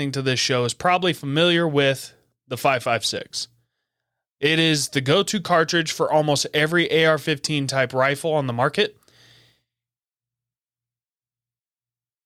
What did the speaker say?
to this show is probably familiar with the 556. It is the go to cartridge for almost every AR 15 type rifle on the market.